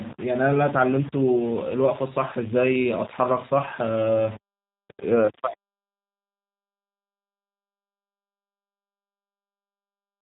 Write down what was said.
يعني انا اللي اتعلمته الوقفه الصح ازاي اتحرك صح اه